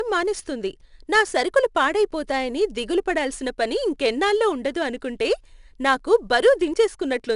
మానేస్తుంది, నా సరుకులు పాడయిపోతాయని దిగులు పడాల్సిన పని ఇంకెన్నాళ్ళో ఉండదు అనుకుంటే, నాకు బరువు దించేసుకున్నట్లుంది.